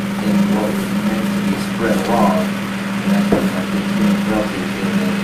in what was meant to be spread along, and that's when like the human came